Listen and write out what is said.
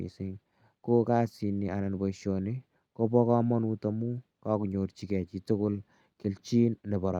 missing'. Ko kasini anan poishoni ko pa kamanut amu kakonyorchigei chi tugul kelchin nepo